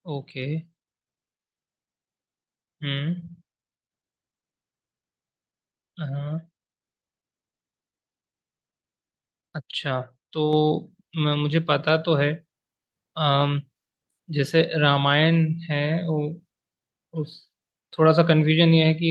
okay हम्म हाँ अच्छा तो म- मुझे पता तो है अम, जैसे रामायण है उ, उस थोड़ा सा कन्फ्यूजन ये है कि